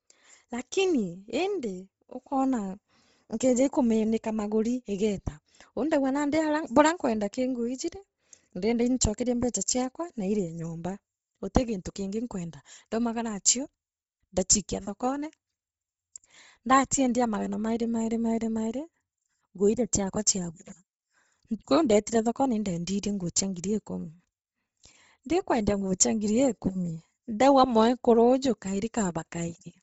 Lakini indi ukoona nkeeja kumiinika maguri igreta uuni ndauga nandi aria buria nkwenda ki nguu iiji rii ndienda iinchokeria mbecha chiakwa na irie nyomba, uti gintu kingi nkwenda ndaumagara achio, ndachikia thokone, ndachiendie makana mairie mairie mairie mairie, ngoirie chia kwa chiakuru, indeendirie nguu chia ngiri ikumi ndiikwendia nguu chia ngiri ikumi ndaua mwekuru uuju kairi kaaba kairi